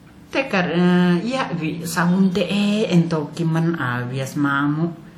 tekare yawi sangun te e entou kiman a wias mamu